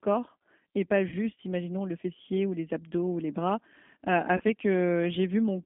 corps et pas juste, imaginons, le fessier ou les abdos ou les bras, euh, a fait que j'ai vu mon